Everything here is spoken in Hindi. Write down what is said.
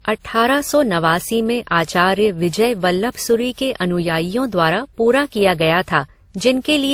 अट्ठारह सौ नवासी में आचार्य विजय वल्लभसुरी के अनुयायियों द्वारा पूरा किया गया था जिनके लिए